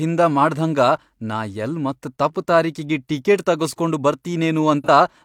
ಹಿಂದ ಮಾಡ್ದ್ಹಂಗ ನಾ ಯಲ್ಲ್ ಮತ್ತ ತಪ್ ತಾರೀಕಿಗಿ ಟಿಕೀಟ್ ತಗಸ್ಗೊಂಡ್ ಬರ್ತೀನೇನೂ ಅಂತ